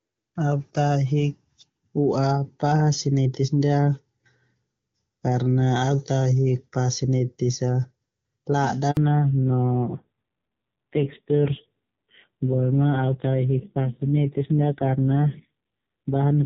Au ta ahik ua pa sinetis ndia karna au ta ahik pa sineyis a ladan no tekstur boema au ta ahik pa sinetis ndia karna bahan